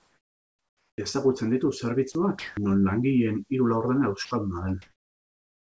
Ezagutzen ditut zerbitzuak non langileen hiru laurdena euskalduna den.